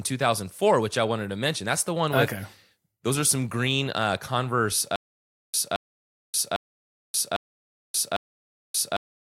2004, which I wanted to mention. That's the one with. Okay. Those are some green uh, Converse